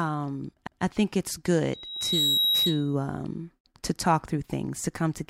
um, I think it's good to to um, to talk through things, to come